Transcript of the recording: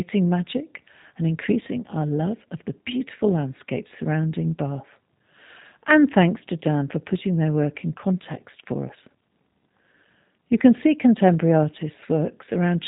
creating magic and increasing our love of the beautiful landscape surrounding Bath. And thanks to Dan for putting their work in context for us. You can see contemporary artists' works around